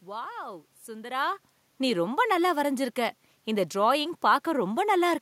Wow! சுந்தரா! நீ ரொம்ப நல்லா வரைஞ்சு இருக்க! இந்த டிராயிங் பார்க்க ரொம்ப நல்லா